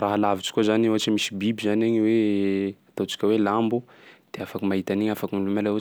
raha lavitsy koÃ zany ohatsy hoe misy biby zany igny hoe, ataontsika hoe lambo, de afaky mahita an'igny afaky miomana laha